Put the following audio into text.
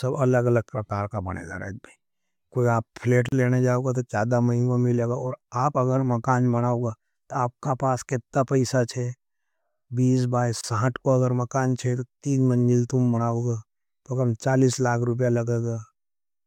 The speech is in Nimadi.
सब अलग-अलग प्रकार का बने जा रहे हैं। कोई आप फ्लेट लेने जाओगा तो चादा मैंग में लेगा। और आप अगर मकान बनाओगा, तो आपका पास कित्ता पैसा छे, बीस बाईस साठ को अगर मकान चेहे, तो तीन मंझिल तो मनाओगा, तो कम चालीस लाग रुपया लगता